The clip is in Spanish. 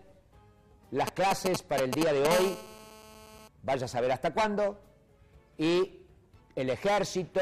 las clases para el día de hoy, vaya a saber hasta cuándo, y el ejército,